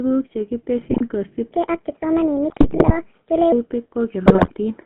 tuguk chekitesyi kosubke ak kipsomanink chetindoi keleutik kokeratin